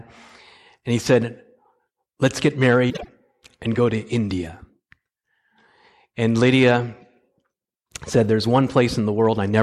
And he said, Let's get married and go to India. And Lydia said, There's one place in the world I never